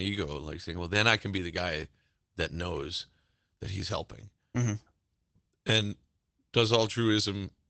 ego, like saying, well, then I can be the guy that knows that he's helping. Mm-hmm. And does altruism